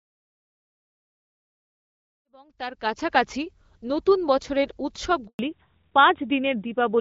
জন্য, যেমন গুজরাটে এবং তার কাছাকাছি, নতুন বছরের উত্সবগুলি পাঁচ দিনের দীপাবলি